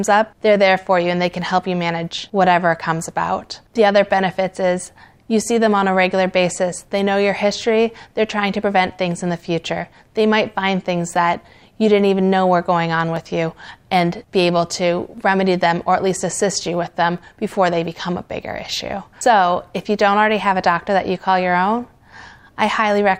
up, they're there for you and they can help you manage whatever comes about. The other benefits is you see them on a regular basis. They know your history. They're trying to prevent things in the future. They might find things that you didn't even know were going on with you and be able to remedy them or at least assist you with them before they become a bigger issue. So, if you don't already have a doctor that you call your own, I highly